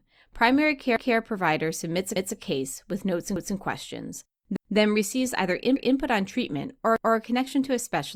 primary care provider submits a case with notes and questions, then receives either input on treatment or a connection to a specialist